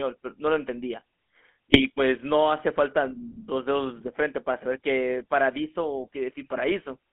pero no lo entendía. Y pues no hace falta dos dedos de frente para saber que paradiso quiere decir paraíso,